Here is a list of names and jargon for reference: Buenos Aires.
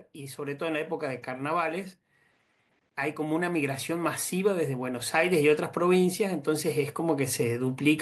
y sobre todo en la época de carnavales. hay como una migración masiva desde Buenos Aires y otras provincias, entonces es como que se duplica,